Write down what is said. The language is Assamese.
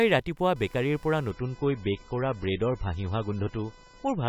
ৰাতিপুৱা বেকাৰীৰ পৰা নতুনকৈ বে’ক কৰা ব্ৰেডৰ ভাহি অহা গোন্ধটো মোৰ